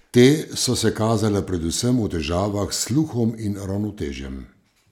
Te so se kazale predvsem v težavah s sluhom in ravnotežjem.